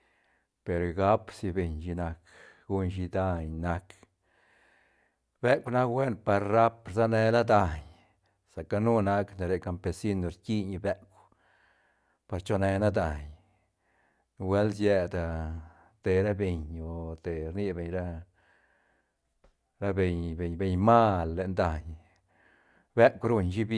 per gap si beñ shi nac guñshi daiñ nac beuk nac buen par rap rsa ne la daiñ saca ca nu nac ne re campesino rquin beuk pa cho ne- ne daiñ nubuelt sied te ra beñ oh te rni beñ ra, ra beñ-beñ mal len daiñ beuk ruñshi